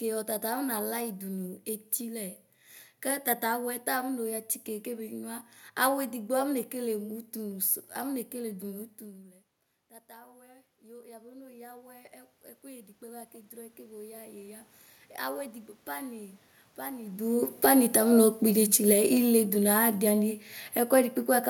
ɔta afɔ nalayi dʋnʋ etilɛ kʋ ɔtata awɛta afɔnoya etike kebe nyua awɛ edigbo afɔ nekele mʋ ʋtʋnʋ sʋ afɔnekele dʋnʋ ʋtʋnʋ lɛ tatawɛ yɔya awɛ ɛkʋ ɛkʋyɛ dikpekpe kedzroyɛ kɛboya yoya ɛlʋɛ dikpe panɩ ta afɔno kpidetsi lɛ ɩle dʋnʋ ayadi wanɩ ɛkʋɛdɩ kpekpe